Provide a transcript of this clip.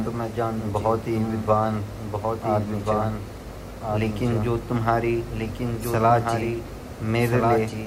अपा गुरूजी मू गयु अर मिन अपा गुरुजी ते ब्वोली कि मेते आपे भोत बड़ी सल्हागि